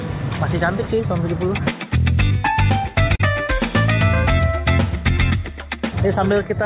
masih cantik sih tahun 70 Ini sambil kita